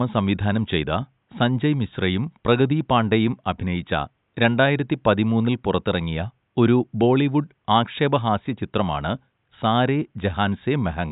സംവിധാനം ചെയ്ത, സഞ്ജയ് മിശ്രയും പ്രഗതി പാണ്ഡെയും അഭിനയിച്ച രണ്ടായിരത്തിപതിമൂന്നിൽ പുറത്തിറങ്ങിയ ഒരു ബോളിവുഡ് ആക്ഷേപഹാസ്യ ചിത്രമാണ് സാരേ ജഹാൻ സെ മെഹംഗ.